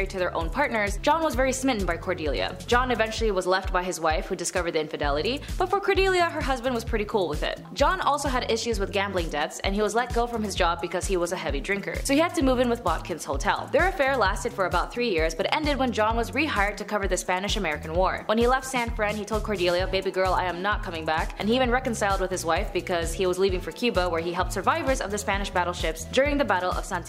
to their own partners, John was very smitten by Cordelia. John eventually was left by his wife, who discovered the infidelity, but for Cordelia, her husband was pretty cool with it. John also had issues with gambling debts, and he was let go from his job because he was a heavy drinker, so he had to move in with Botkin's hotel. Their affair lasted for about 3 years, but ended when John was rehired to cover the Spanish Spanish-American War. When he left San Fran, he told Cordelia, baby girl, I am not coming back, and he even reconciled with his wife because he was leaving for Cuba where he helped survivors of the Spanish battleships during the Battle of